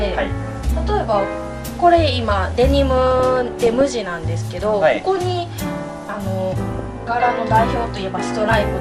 えばこれ今デニムで無地なんですけど、はい、ここにあの柄の代表といえばストライプ